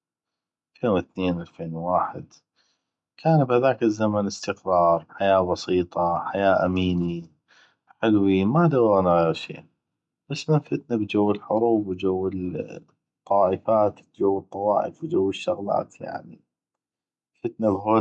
2002 أو 2001 كان بهذاك الزمن استقرار حياة بسيطة حياة اميني حلوي ما دوغنا غيغ شي بس من فتنا بجو الحروب والطوائف وجو الشغلات يعني فتنا بهوسه